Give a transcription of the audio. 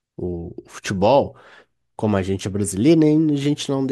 o futebol, como a gente é brasileiro, né, a gente não deixa